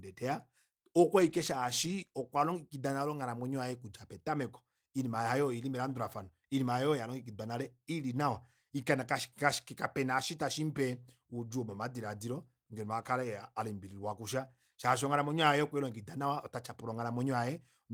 ndee teya oku ashike shaashi okwalongekida nale onghalamwenyo yaye okudja petameko oinima yaye oili melandulafano oinima yaye oya longekidwa nale ili nawa kapena osho tashi mupe oudjuu womomadilaadilo ngeno akale alimbililwa kusha shaashi onghalamwenyo yaye okweilongekida nawa ota tyapula onghalamwenyo yaye